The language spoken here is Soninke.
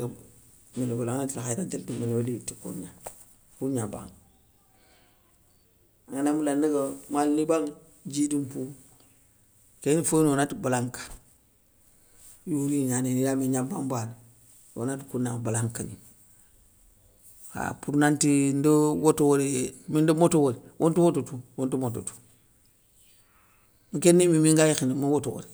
daga méneweuli angana gni télé ti khayré an tél timéneuwéli ti kougna, koungnabaŋe, ananda mouleu dégueu mali ni banŋé, djidou mpourou, kén ndima foyno onati blanque, yourini gnanéy ina gniramé gna bambana, onati koundanŋa blanqueni, kha pour nanti, ndo woto wori mi nda moto wori, onta woto tou, onta moto tou. Nké nime minga yékhini ma woto wori,